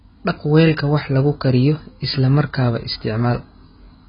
Dhaq weelka wax lagu kariyo isla markaaba isticmaal.